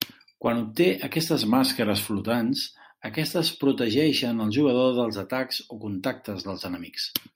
Quan obté aquestes màscares flotants, aquestes protegeixen al jugador dels atacs o contactes dels enemics.